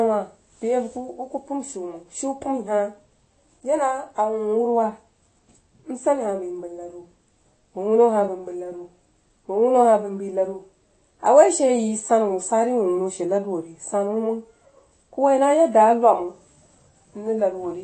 wah bəi a bəg kuh pəim shu mang, shiu pəomi hah jenah a wuh wuuh awuru wah msani hah bəi nbəi lad wuh wuh a wuno hah bəi nbəi lad wuh wuh awuno hah bəi nbəi lad wuh a woi she yi sannu wuh sah ri wuh awuno she kuh lad wuh re sannu wuh mang kul woi nah yadd a luub mang nrig lad wuh re